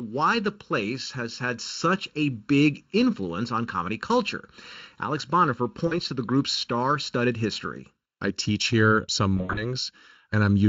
why the place has had such a big influence on comedy culture. Alex Bonifer points to the group's star studded history. I teach here some mornings, and I'm